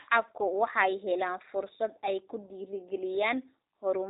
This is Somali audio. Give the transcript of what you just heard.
Shacabku waxay helaan fursad ay ku dhiirigeliyaan